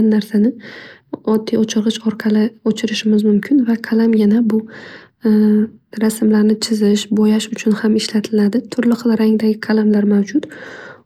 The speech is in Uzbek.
narsani oddiy o'chirg'ich orqali o'chirishimiz mumkin. Va qalam yana bu rasmlarni chizish va bo'yash uchun ishlatiladi. Turli xil rangdagi qalamlar mavjud.